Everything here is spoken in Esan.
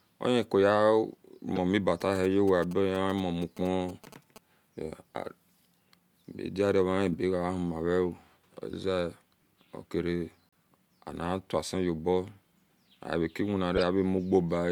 ohi kuyemumi bata hiyewe abi ohimumu ukhi abidiro mahie begahuma reo oaze okre ani twe siyobo arekewinara ave muguo bae